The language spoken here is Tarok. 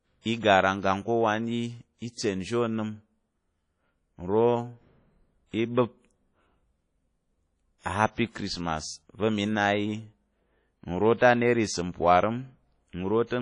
i ga rangang ko wan yi. i chen shaw nim in ro i bep a happy krisma va mi na yi, in ro te a naira i sim pwarim. inro te